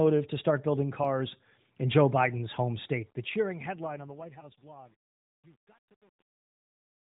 to start building cars in Joe Biden's home state. The cheering headline on the White House blog You've got to believe building the